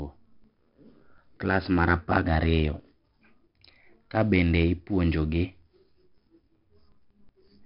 class mar apar gi ariyo. Kabende ipuonjogi